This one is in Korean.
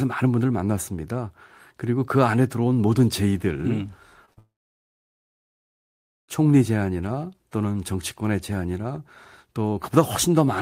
많은 분들을 만났습니다. 그리고 그 안에 들어온 모든 제의들 음. 총리 제안이나 또는 정치권의 제안이나 또 그보다 훨씬 더